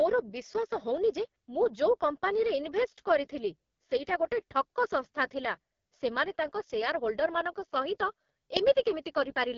ମୋର ବିଶ୍ୱାସ ହଉନି ଯେ ମୁଁ ଯୋଉ କମ୍ପାନୀରେ ଇନ୍‌ଭେଷ୍ଟ କରିଥିଲି, ସେଇଟା ଗୋଟେ ଠକ ସଂସ୍ଥା ଥିଲା । ସେମାନେ ତାଙ୍କ ଶେୟାରହୋଲ୍ଡରମାନଙ୍କ ସହିତ ଏମିତି କେମିତି କରିପାରିଲେ?